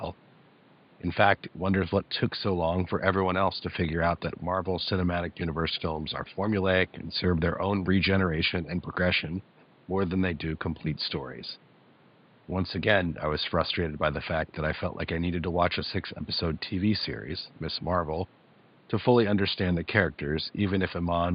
In fact, it wonders what took so long for everyone else to figure out that Marvel Cinematic Universe films are formulaic and serve their own regeneration and progression more than they do complete stories. Once again, I was frustrated by the fact that I felt like I needed to watch a six episode TV series, Miss Marvel, to fully understand the characters, even if Iman